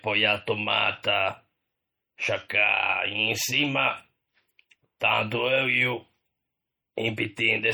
pöi a tomata sciaccâ in çimma, tanto euio e un pittin de